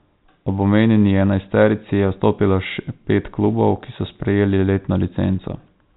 Ob omenjeni enajsterici je vstopilo še pet klubov, ki so prejeli letno licenco.